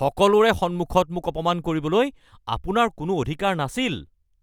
সকলোৰে সন্মুখত মোক অপমান কৰিবলৈ আপোনাৰ কোনো অধিকাৰ নাছিল।